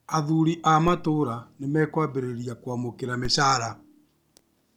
Athuri a matũra nĩmekwambĩrĩria kwamũkĩra mĩcara